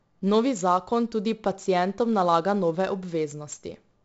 Novi zakon tudi pacientom nalaga nove obveznosti.